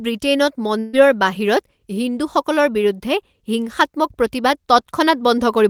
ব্ৰিটেইনত মন্দিৰৰ বাহিৰত হিন্দুসকলৰ বিৰুদ্ধে হিংসাত্মক প্ৰতিবাদ তৎক্ষণাত বন্ধ কৰিব